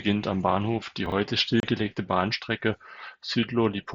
beginnt am Bahnhof die heute stillgelegte Bahnstrecke Szydłów–Lipowa